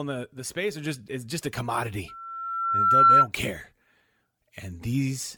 in the, the space are just it's just a commodity and does, they don't care and these